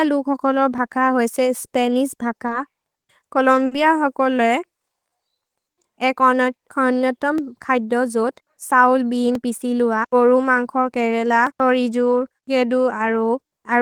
लुक् होकोलो भख होइसे स्पनिश् भख। कोलोम्बिअ होकोले एक् अनर्कर्नतुम् खैद्दो जोत् सौल्, बिन्, पिसिलुअ, बोरु, मन्खोर्, केरेल, तोरिजुर्, गेदु, अरु, अरु